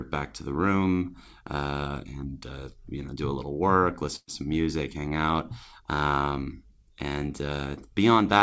back to the room uh, and uh, you know do a little work, listen to some music, hang out. Um, and uh, beyond